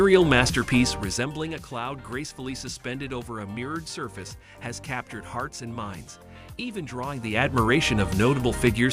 masterpiece, resembling a cloud gracefully suspended over a mirrored surface, has captured hearts and minds, even drawing the admiration of notable figures